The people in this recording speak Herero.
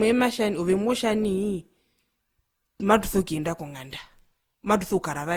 eematja nai ove motja nai matuso kuyenda konganda matuso kukaravaera